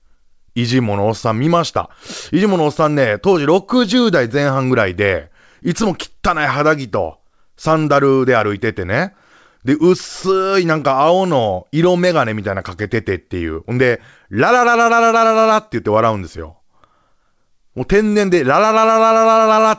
いじものおっさん見ました。いじものおっさんね、当時60代前半ぐらいで、いつも汚い肌着とサンダルで歩いててね。で、薄いなんか青の色眼鏡みたいなかけててっていう。んで、ラララララララララって言って笑うんですよ。もう天然で、ラララララララララって